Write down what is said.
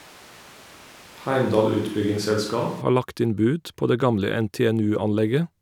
Heimdal utbyggingsselskap har lagt inn bud på det gamle NTNU-anlegget